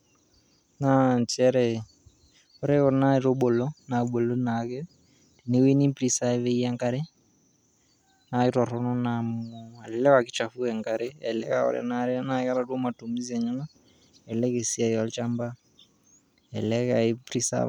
naa inchere ore kuna aitubulu naa ebulu naake te weji nimpreservie enkare naa etorrono naa amu elelek naa keichafua enkare naa ore anaare naa keata duo matumizi enyena, elelek sii olchamba, elelek aa ioreserva